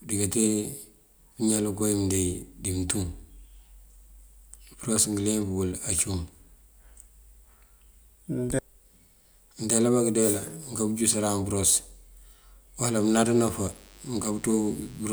bëndí katee pëñal koowí mëndee dí muntum. Bëros ngëleemp ngël acum mëndeelabá këndeela mënká pënjúsëran bëros uwala mënaţa bëfá mënká pënţú